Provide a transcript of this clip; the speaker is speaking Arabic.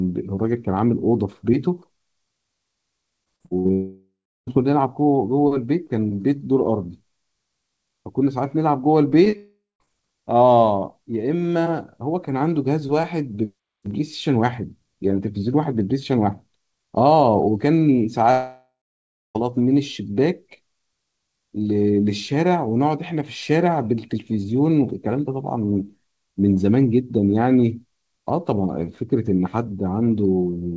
ب... الراجل كان عامل اوضه في بيته وساعات ندخل نلعب جوه جوه البيت كان البيت دور ارضي فكنا ساعات نلعب جوه البيت اه يا اما هو كان عنده جهاز واحد ببلاي ستيشن واحد يعني تلفزيون واحد ببلاي ستيشن واحد اه وكان ساعات الوصلات من الشباك ل- للشارع ونقعد احنا في الشارع بالتلفزيون والكلام ده طبعا من من زمان جدا يعني اه طبعا فكرة ان حد عنده